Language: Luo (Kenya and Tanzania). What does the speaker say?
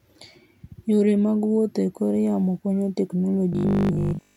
Yore mag wuoth e kor yamo konyo teknoloji manyien.